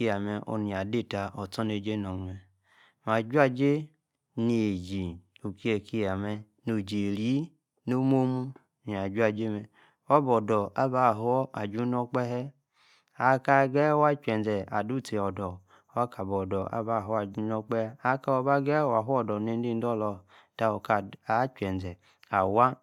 amme, oh-nu ade etah, ostor-nejie nor, mee, maa, ajua-eji, neiji, nor, mee, maa, ajua-eji, neiji, okie-kie amme, no-oji, e-rrie no-mu-mun, mie, ajua-eji mme, waa bodor ah baaw-fua, aju-nu okpalu, aka geyi, waa ache zee, adu tie udor, waka bodor, aba-fua, aju-no-okpehe, aka-orr-ba-geyi waa-fua udor ne-edidula-orr, taa on ka achezee, awon,